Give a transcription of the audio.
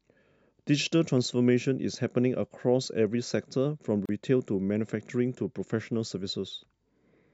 digital transformation is happening across every sector from retail to manufacturing to professional services